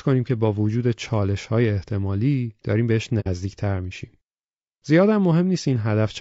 کنیم که با وجود چالش های احتمالی داریم بهش نزدیکتر میشیم. زیادم مهم نیست این هدف